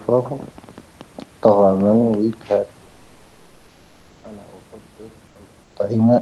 ⵙⵓⴼⴰⴽⵓⵎ, ⵜⴰⵇⴰ ⵎⴰⵏⵡⵉⵜⵀⴰ ⴼⵉⵙⵎⵉⵙ. ⴰⵏⵀⴰ ⵡⴰ ⴼⴰⴷⵉⵔ ⴰⵍⵍⴰⵀ ⵜⴰⵉⵎⴰ